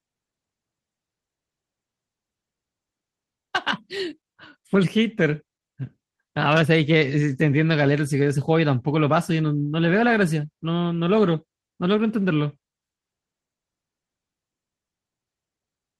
full hitter. Ahora sabéis que si te entiendo, Calero, si ese juego yo tampoco lo paso, yo no, no le veo la gracia, no, no logro, no logro entenderlo.